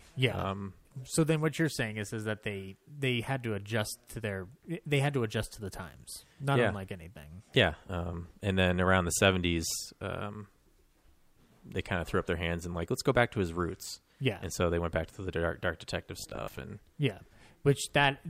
Yeah. Um, so then, what you're saying is, is that they they had to adjust to their they had to adjust to the times, not Yeah. unlike anything. Yeah. Um, and then around the 70s, um, they kind of threw up their hands and like, let's go back to his roots. Yeah, And so they went back to the dark, dark detective stuff. And yeah. Which that